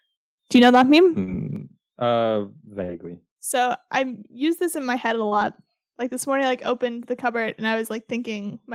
Do you know that meme? Mm, uh, vaguely. So I use this in my head a lot. Like this morning, I like opened the cupboard and I was like thinking my